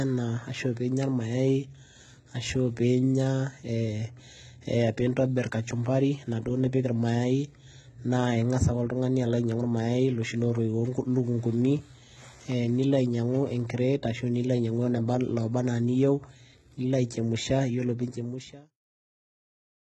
ena ashu pinya irmayai ashu piinya eh, pintobirr kachumbari enaduo nipik irmayai naa ing'as ake oltung'ani alo ainyiang'u irmayai loshi lotoiwuo ilukunguni eh, nilo ainyiang'u enkret ashu nilo ainyiang'u loba anaa niyieu nilo aichemusha yiolo pinchemusha eh, nilotu